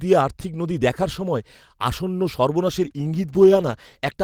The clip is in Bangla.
দিয়ে আর্থিক নথি দেখার সময় আসন্ন সর্বনাশের ইঙ্গিত বয়ে আনা একটা